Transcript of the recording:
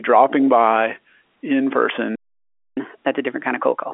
dropping by in person, that's a different kind of cold call.